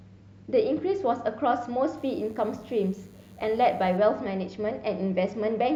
the increase was across most fee income streams and led by wealth management and investment